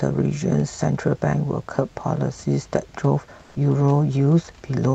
the region's central bank will curb policies that drove euro yields below